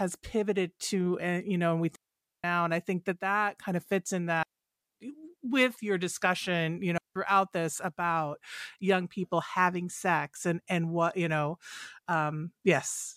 has pivoted to, and eh, you know, and we think now, and I think that that kind of fits in that eh, with your discussion, you know, throughout this about young people having sex and and what you know, um, yes,